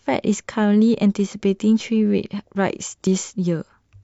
fed is currently anticipating three rate rides this year